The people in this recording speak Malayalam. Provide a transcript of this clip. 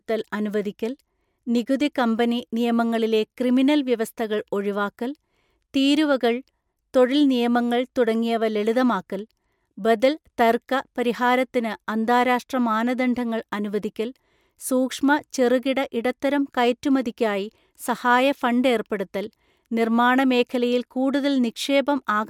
അനുവദിക്കല്‍, നികുതി കമ്പനി നിയമങ്ങളിലെ ക്രിമിനല്‍ വ്യവസ്ഥകള്‍ ഒഴിവാക്കല്‍, തീരുവകള്‍, തൊഴില്‍ നിയമങ്ങള്‍ തുടങ്ങിയവലളിതമാക്കല്‍, ബദല്‍ തര്ക്ക പരിഹാരത്തിന് അന്താരാഷ്ട്ര മാനദണ്ഡങ്ങള്‍ അനുവദിക്കല്‍ സൂക്ഷ്മ, ചെറുകിട, ഇടത്തരം കയറ്റുമതിക്കായി സഹായ ഫണ്ട് ഏര്‍പ്പെടുത്തല്‍ നിര്മ്മാണ മേഖലയില്‍ കൂടുതല്‍ നിക്ഷേപം